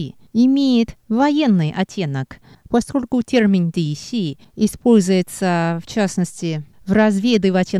имеет военный оттенок, поскольку термин DC используется, в частности, в разведывательной